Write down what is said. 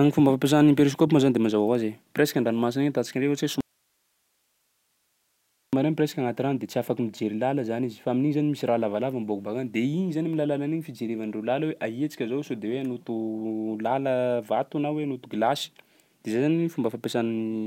Gny fomba fampiasà ny periscope moa zany de mazava hoazy e, presque an-dranomasina agny ahitantsika an'io ohatsy hoe sous-marin presque agnaty rano de tsy afaky mijery làla zany izy fa amin'igny zany misy raha lavalava miboaky bakany de igny zany amin'ny alalan'igny fijerevandreo làla hoe aia tsika zao sao de hoe hanoto làla vato na hoe hanoto glasy. De zay zany ny fomba fampiasà ny